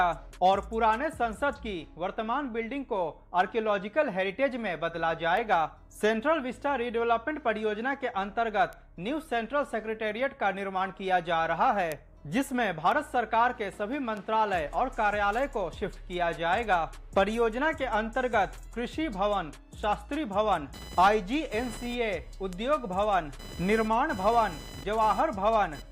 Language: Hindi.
और पुराने संसद की वर्तमान बिल्डिंग को आर्कियोलॉजिकल हेरिटेज में बदला जाएगा सेंट्रल विस्टा रिडेवलपमेंट परियोजना के अंतर्गत न्यू सेंट्रल सेक्रेटेरिएट का निर्माण किया जा रहा है जिसमें भारत सरकार के सभी मंत्रालय और कार्यालय को शिफ्ट किया जाएगा परियोजना के अंतर्गत कृषि भवन शास्त्री भवन आईजीएनसीए उद्योग भवन निर्माण भवन जवाहर भवन